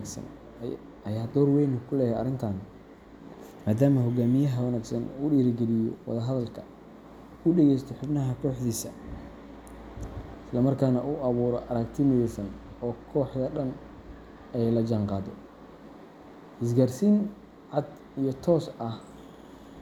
wanaagsan ayaa door weyn ku leh arrintan, maadaama hogaamiyaha wanaagsan uu dhiirrigeliyo wada hadalka, uu dhegeysto xubnaha kooxdiisa, isla markaana uu abuuro aragti mideysan oo kooxda dhan ay la jaanqaado. Isgaarsiin cad iyo toos ah